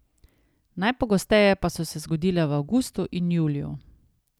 Najpogosteje pa so se zgodile v avgustu in juliju.